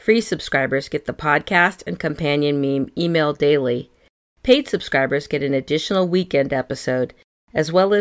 Free subscribers get the podcast and companion meme email daily. Paid subscribers get an additional weekend episode, as well